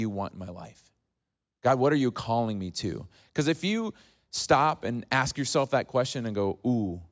you want in my life? God, what are you calling me to? Because if you stop and ask yourself that question and go, ooh,